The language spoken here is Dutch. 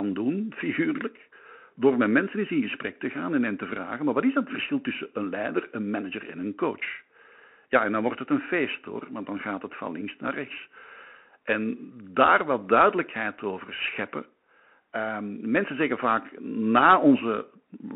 aandoen, figuurlijk, door met mensen eens in gesprek te gaan en hen te vragen, maar wat is dat verschil tussen een leider, een manager en een coach? Ja, en dan wordt het een feest hoor, want dan gaat het van links naar rechts. En daar wat duidelijkheid over scheppen. Ehm, mensen zeggen vaak, na onze